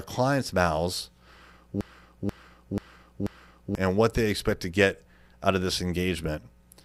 clients' mouths, what and what they expect to get out of this engagement